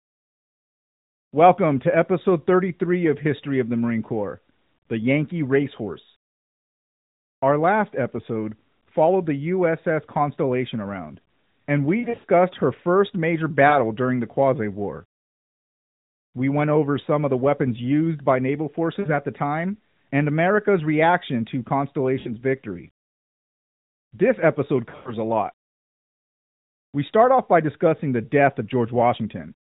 Welcome to episode 33 of History of the Marine Corps The Yankee Racehorse. Our last episode followed the USS Constellation around, and we discussed her first major battle during the Quasi War. We went over some of the weapons used by naval forces at the time and America's reaction to Constellation's victory. This episode covers a lot. We start off by discussing the death of George Washington